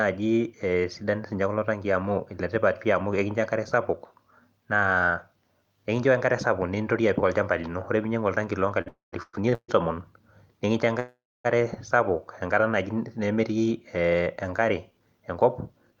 ninye sidano ekulo tankin amu letipat pi amu enkincho enkare sapuk nintorioi apik olchampa lino. Ore pee inyangu oltanki loonkalifuni tomon, nikincho enkare sapuk enkata naaji nemetii enkare enkop